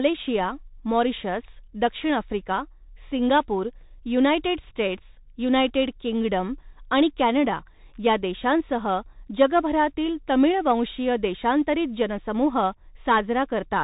Malaysia, Mauritius, दक्षिण Africa, Singapore, United States, United Kingdom आणि Canada या देशांसह जगभरातील तमिळवंशीय देशांतरीत जनसमूह साजरा करतात.